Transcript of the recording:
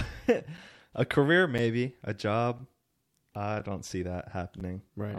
a career maybe, a job I don't see that happening. Right.